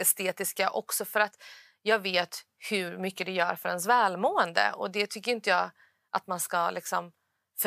estetiska också för att jag vet hur mycket det gör för ens välmående och det tycker inte jag att man ska liksom